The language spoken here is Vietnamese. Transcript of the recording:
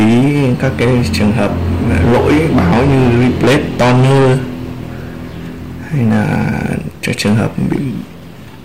lý các cái trường hợp lỗi báo như replace toner hay là cho trường hợp bị